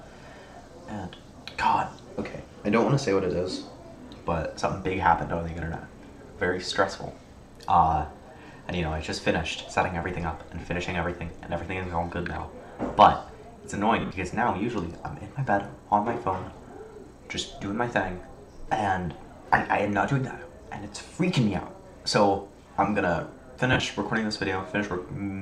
And God, okay, I don't want to say what it is, but something big happened on the internet. Very stressful. Uh, and you know, I just finished setting everything up and finishing everything, and everything is all good now. But it's annoying because now usually I'm in my bed on my phone, just doing my thing, and I, I am not doing that, and it's freaking me out. So I'm gonna finish recording this video, finish making